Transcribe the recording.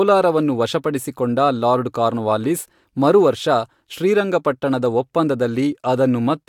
ಕೋಲಾರವನ್ನು ವಶಪಡಿಸಿಕೊಂಡ lord Cornwallis, ಮರುವರ್ಷ ಶ್ರೀರಂಗಪಟ್ಟಣದ ಒಪ್ಪಂದದಲ್ಲಿ ಅದನ್ನು ಮತ್ತೆ